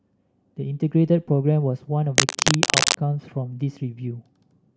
the Integrated Programme was one of the key outcome from this review